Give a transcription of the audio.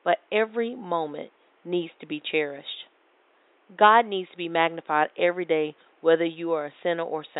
but every moment needs to be cherished. God needs to be magnified every day, whether you are a sinner or